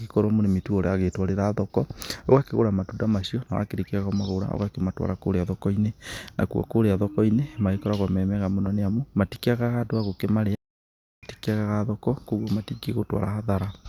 angĩkorwo mũrĩmi tiwe aragĩtwarĩra thoko, ũgakĩgũra matunda macio na wakĩrĩkia kũmagura ũgakĩmatwara kũũrĩa thoko-inĩ. Na kuo kũrĩa thoko-inĩ magĩkoragwo me mega mũno nĩ amu, matikĩagaga andũ agũkĩmarĩa matikĩagaga thoko kũguo matingĩgũtwara hathara.